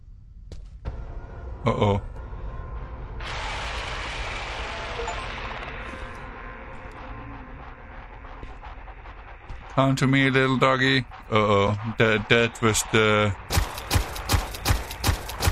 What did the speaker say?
Uh-oh. Come to me, little doggy. Uh-oh. That, that was the